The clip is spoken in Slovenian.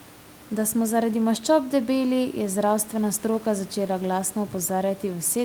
Da smo zaradi maščob debeli, je zdravstvena stroka začela glasno opozarjati v